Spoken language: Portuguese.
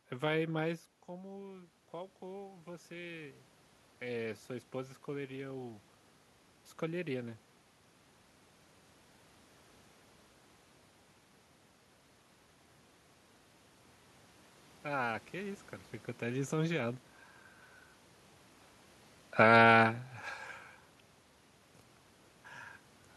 vai mais como qual cor você, é, sua esposa escolheria o, escolheria, né? Ah, que isso, cara, fico até lisonjeado. Ah,